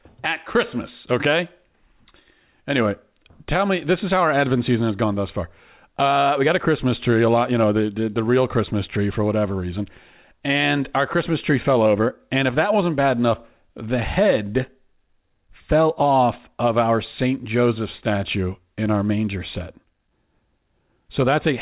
at Christmas, okay? Anyway, tell me, this is how our Advent season has gone thus far. Uh, we got a Christmas tree, a lot, you know, the, the, the real Christmas tree for whatever reason. And our Christmas tree fell over. And if that wasn't bad enough, the head fell off of our St. Joseph statue in our manger set. So that's a